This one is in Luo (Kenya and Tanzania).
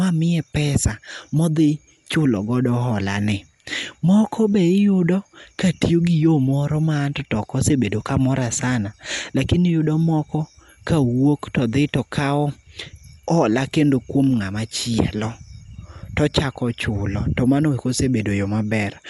ma miye pesa, odhi chulo godo holani. Moko be iyudo ka tiyo gi yo moro ma an be ok osebedo kamora sana, lakini iyudo moko ka wuok todhi kawo hola kendo kuom ng'ama chielo, to mochako ochulo to mano ok osebedo yo maber.